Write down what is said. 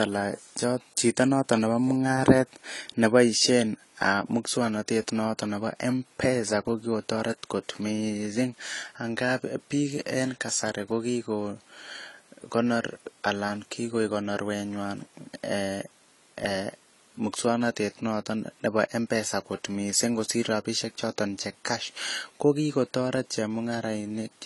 ala cho chito noton nebo mung'aret neboisien muswoknotet noton nebo Mpesa kokotoret kot missing' angap biik en kasari kokiko konor alan kikoik konorwenywan um um muswoknotetab nebo Mpesa missing' kosir rabisiek choton che cash. Kokikotoret chemung'arainik